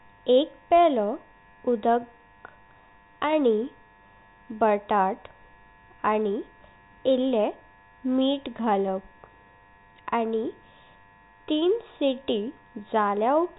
एक पेलो उडाक आनी बटाट आनी इल्ले मीत घालप आनी तीन सिटी जाळ्या